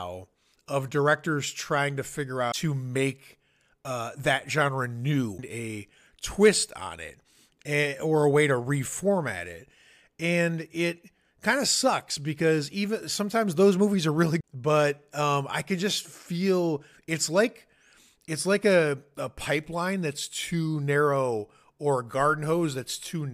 now of directors trying to figure out to make uh, that genre new or a twist on it eh, or a way to reformat it. And it kind of sucks because even sometimes those movies are really but um, I could just feel it's like it's like a, a pipeline that's too narrow or a garden hose that's too